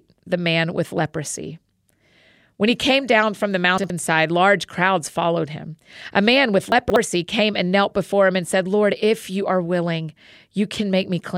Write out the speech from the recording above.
The Man with Leprosy. When he came down from the mountainside, large crowds followed him. A man with leprosy came and knelt before him and said, Lord, if you are willing, you can make me